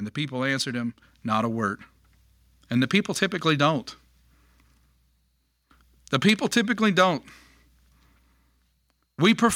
And the people answered him, Not a word. And the people typically don't. The people typically don't. We